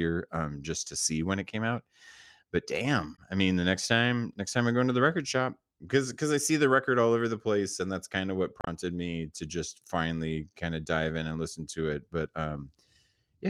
um, just to see when it came out. But damn, I mean, the next time, next time I go into the record shop, because because I see the record all over the place, and that's kind of what prompted me to just finally kind of dive in and listen to it. But um, yeah,